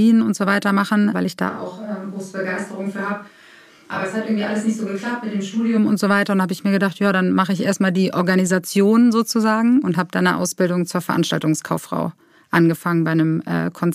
und so weiter machen, weil ich da auch äh, eine große Begeisterung für habe. Aber es hat irgendwie alles nicht so geklappt mit dem Studium und so weiter. Und habe ich mir gedacht, ja, dann mache ich erstmal die Organisation sozusagen und habe dann eine Ausbildung zur Veranstaltungskauffrau angefangen bei einem äh,